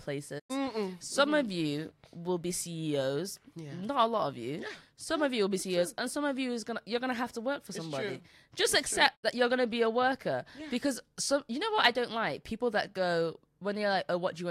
place is. Mm-mm. Some Mm-mm. of you will be CEOs, yeah. not a lot of you. Some of you will be CEOs, and some of you is gonna you're gonna have to work for somebody. Just it's accept true. that you're gonna be a worker yeah. because so you know what I don't like people that go when you're like, oh, what do you